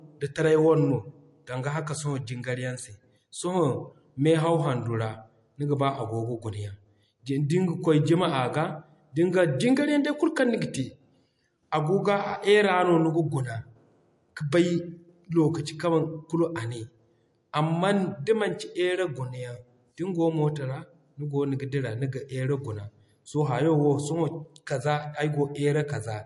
da taray wane no danga haka sohõ jingar yaŋ se sohõ mehaw handu ra, niga ba Agogo guna yaŋ. juma'a ga, danga jingar yaŋ day kulu kaŋ niga te, Agoga heura no niga guna ka bay lokaci kaŋ kulu a ne. Amman da manci heura guna yaŋ din goo Mooto ra ni goono ga dira niga heura guna. Sohõ hayo wo sohõ kaza ay goo heura kaza